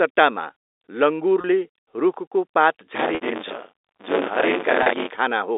सट्टामा लङुरले रुखको पात झारिदिन्छ जुन हरिणका लागि खाना हो।